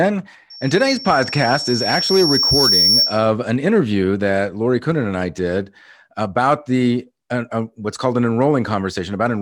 again. And today's podcast is actually a recording of an interview that Lori Coonen and I did about the uh, uh, what's called an enrolling conversation about